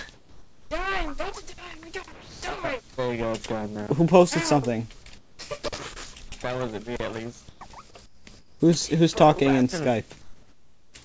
don't about to die, my god, die! There you go, it's gone now. Who posted Ow. something? that wasn't me at least. Who's who's talking in Skype?